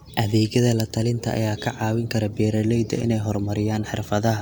Adeegyada la-talinta ayaa ka caawin kara beeralayda inay horumariyaan xirfadaha.